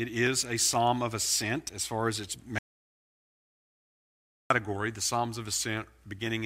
It is a psalm of ascent as far as its major category. The psalms of ascent, beginning